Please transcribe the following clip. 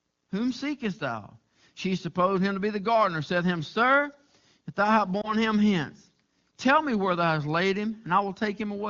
Whom seekest thou? She supposed him to be the gardener, saith him, Sir, if thou hast borne him hence, tell me where thou hast laid him, and I will take him away.